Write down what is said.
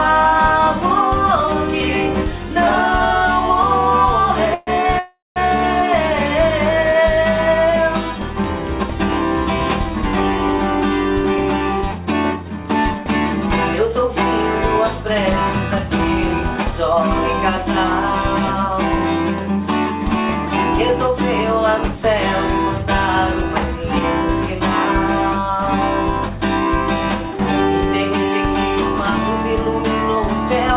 jovem casal resolveu lá no céu me mandar o mais lindo sinal. E de repente uma luz iluminou o céu